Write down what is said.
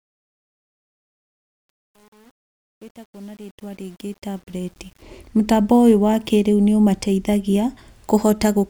kũhũthĩra mũtambo wa kĩrĩu, wĩtagwo na rĩtwa rĩngĩ tambureti. Mũtambo ũyũ wa kĩrĩu nĩ ũmateithagia kũhota